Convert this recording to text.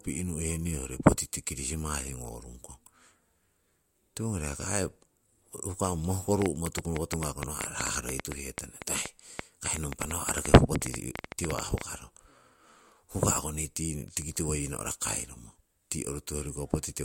ngopi'nu'henuiyong hoyori poti tii kirisimasi ngorung kong, tiwongori yaki aii hukang mohkoru'mo tuku potungaku nawa' raah roituhetong teih kai nompa ho poti tiwa' hukaro, huka'ku nii tii tiki tiwo yii no'ra kairumo, tii hoyoriko poti